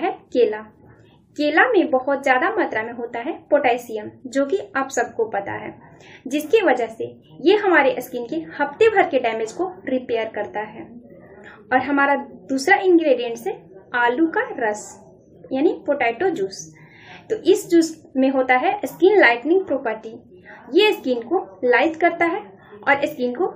है केला केला में बहुत ज़्यादा मात्रा में होता है पोटेशियम जो कि आप सबको पता है जिसकी वजह से ये हमारे स्किन के हफ्ते भर के डैमेज को रिपेयर करता है और हमारा दूसरा इंग्रेडिएंट है आलू का रस यानी पोटैटो जूस तो इस जूस में होता है स्किन लाइटनिंग प्रॉपर्टी ये स्किन को लाइट करता है और स्किन को